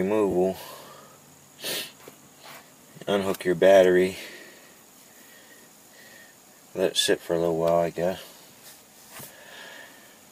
removal. Unhook your battery. Let it sit for a little while, I guess.